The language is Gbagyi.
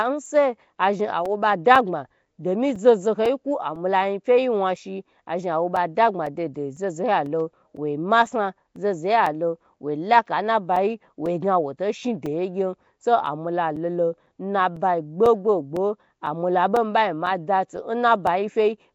azhi wo ba dagbma domi zoho zoho yi ku ann wa yi pye yi wash azhn agye ba dagba dei dei zo zo yi lo woi masa zozo ho yi lowo gna wo bo shi doye gyu so amula lo lo n nabayi gbo gbo gbo amula bo miba ma da tuba bo fewi